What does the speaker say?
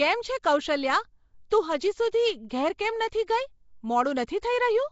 કેમ છે કૌશલ્યા, તું હજુ સુધી ઘેર કેમ નથી ગઈ? મોડું નથી થઈ રહ્યું?